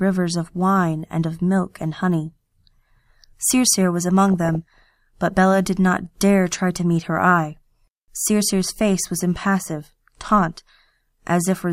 rivers of wine and of milk and honey. Circe was among them, but Bella did not dare try to meet her eye. Circe's face was impassive, taut, as if